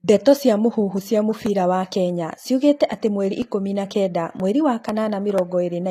Ndeto cia muvuvucia muvira wa Kenya ciugite ati mweri ikũmi na kenda mweri wa kanana mĩrongo ĩĩrĩ na